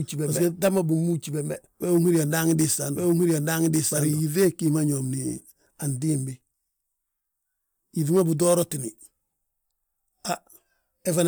basgo ta binmúujiti bembe. Wee wi unhúria naaŋ diiste hando, bari yíŧee ggí hi ma ñoomni antimbi. Yíŧi ma bitooratini, ha he fana